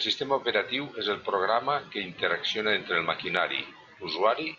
sistema operatiu és el programa que interacciona entre el maquinari, l'usuari